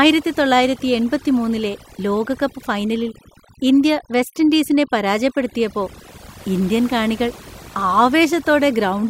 ആയിരത്തി തൊള്ളായിരത്തി എൺപത്തിമൂന്നിലെ ലോകകപ്പ് ഫൈനലിൽ ഇന്ത്യ വെസ്റ്റ് ഇൻഡീസിനെ പരാജയപ്പെടുത്തിയപ്പോ ഇന്ത്യൻ കാണികൾ ആവേശത്തോടെ